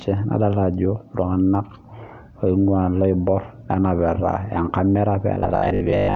nadolita Ajo iltung'ana oing'ua loibor nenapita enkamera nera tayari pee